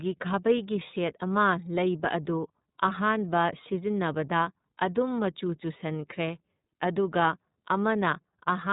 ꯈꯥꯕꯩꯒꯤ set ꯑꯃ ꯂꯩꯕ ꯑꯗꯨ ꯑꯍꯥꯟꯕ ꯁꯤꯖꯤꯟꯅꯕꯗ ꯑꯗꯨꯝ ꯃꯆꯨ ꯆꯨꯁꯟꯈ꯭ꯔꯦ, ꯑꯗꯨꯒ ꯑꯃꯅ